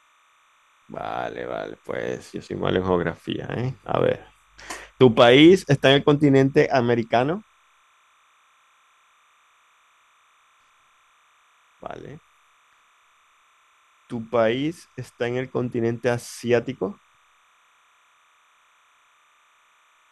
Vale, vale, pues yo soy malo en geografía, ¿eh? A ver. ¿Tu país está en el continente americano? Vale. ¿Tu país está en el continente asiático?